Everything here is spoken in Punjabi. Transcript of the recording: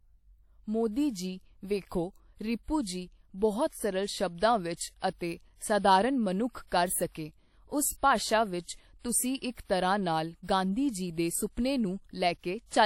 ਮੋਦੀ ਜੀ ਵੇਖੋ ਰਿਪੁ ਜੀ, ਬਹੁਤ ਸਰਲ ਸ਼ਬਦਾਂ ਵਿੱਚ ਅਤੇ ਸਧਾਰਣ ਮਨੁੱਖ ਕਰ ਸਕੇ, ਉਸ ਭਾਸ਼ਾ ਵਿੱਚ ਤੁਸੀਂ ਇੱਕ ਤਰ੍ਹਾਂ ਨਾਲ ਗਾਂਧੀ ਜੀ ਦੇ ਸੁਪਨੇ ਨੂੰ ਲੈ ਕੇ ਚੱਲ